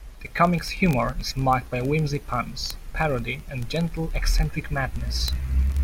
The comic's humor is marked by whimsy, puns, parody, and a gentle, eccentric madness.